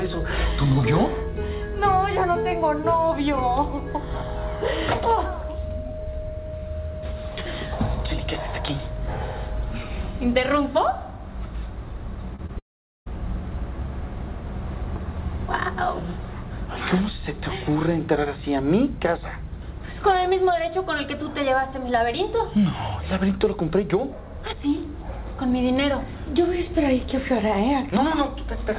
eso? ¿Tu novio? No, yo no tengo novio. Chili, ¿qué haces aquí? ¿Interrumpo? ¡Wow! ¿Cómo se te ocurre entrar así a mi casa? Pues con el mismo derecho con el que tú te llevaste mi laberinto. No, el laberinto lo compré yo. ¿Ah, sí? Con mi dinero. Yo voy a esperar ahí que ahora, ¿eh? No, no, no, tú te esperas